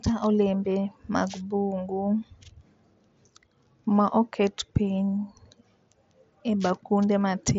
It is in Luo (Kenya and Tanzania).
olembe mag bungu ma oket piny e bakunde matindo